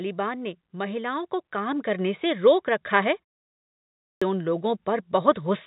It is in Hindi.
तालिबान ने महिलाओं को काम करने से रोक रखा है, उन लोगों पर बहुत गुस्सा